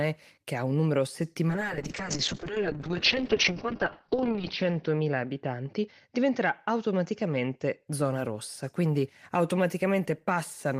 che ha un numero settimanale di casi superiore a 250 ogni 100.000 abitanti, diventerà automaticamente zona rossa. Quindi automaticamente passano